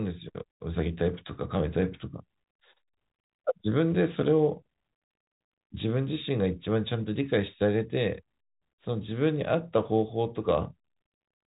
んですよ。うさぎタイプとか亀タイプとか。自分でそれを自分自身が一番ちゃんと理解してあげて、その自分に合った方法とか、